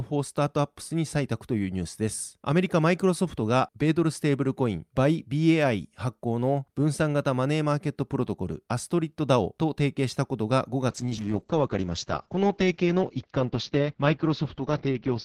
4スタートアップスに採択というニュースです。アメリカマイクロソフトが、米ドルステーブルコインバイ・ BAI 発行の分散型マネーマーケットプロトコル、アストリッドダオと提携したことが5月24日分かりました。この提携の一環として、マイクロソフトが提供す